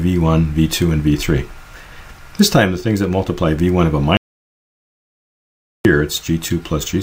v1, v2, and v3. This time, the things that multiply v1 have a minus here, it's g2 plus